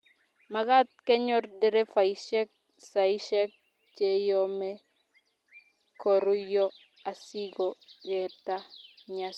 magaat konyor nderefaishek saishek cheyome koruiyo asigogerta